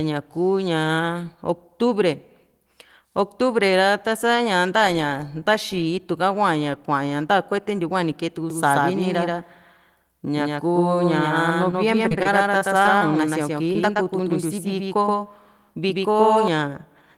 taña kuu ñaa octubre octubre ra ta´sa ña nta ña ntaxii iktu ka kuaña nta kuetentiu kua nii kee tuu savi nira ñaku ña noviembre ka ra ta´sa una sia´un kii ntautukuntiu si viko viko ña